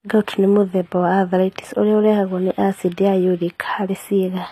Gout nĩ nĩ mũtheba wa arthritis ũrĩa ũrehagwo nĩ acidi ya uric harĩ ciĩga.